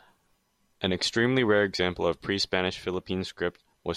An extremely rare example of pre-Spanish Philippine script was